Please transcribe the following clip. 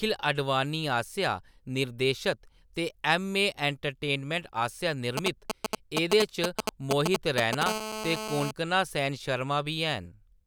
आडवाणी आस्सेआ निर्देशित ते एम्मे एंटरटेनमेंटआस्सेआ निर्मित, एह्‌‌‌दे च मोहित रैना ते कोंकणा सेन शर्मा बी हैन।